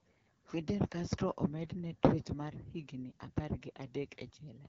Fidel Castro omedne twech mar higni apar gi adek e jela.